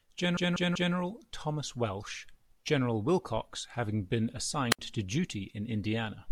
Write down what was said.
General Thomas Welsh, General Willcox having been assigned to duty in Indiana.